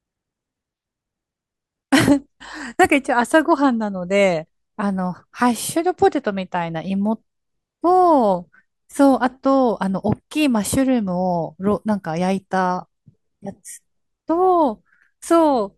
なんか一応朝ごはんなので、あの、ハッシュドポテトみたいな芋を、そう、あと、あの、大きいマッシュルームを、ろ、なんか焼いたやつと、そう、